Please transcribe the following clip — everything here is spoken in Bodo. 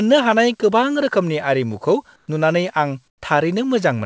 मोन्नो हानाय गोबां रोखोमनि आरिमुखौ नुनानै आं थारैनो मोजां